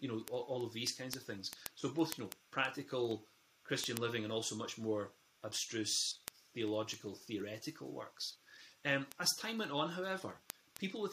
you know, all, all of these kinds of things. So both, you know, practical Christian living and also much more abstruse theological, theoretical works. Um, as time went on, however, people within